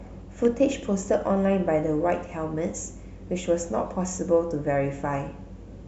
footage posted online by the White Helmets which was not possible to verify